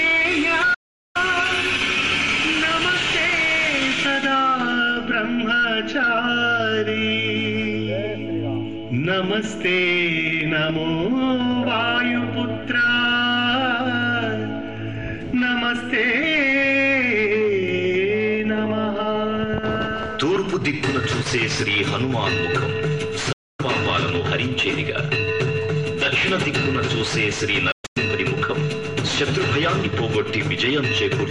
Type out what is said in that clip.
आञ्जनेया नमस्ते सदा ब्रह्मचारी नमस्ते नमो वायुपुत्रा నమస్తే తూర్పు దిక్కున చూసే శ్రీ హనుమాన్ ముఖం సర్వపాపాలను హరించేదిగా దక్షిణ దిక్కున చూసే శ్రీ నరసింహుడి ముఖం శత్రుభయాన్ని పోగొట్టి విజయం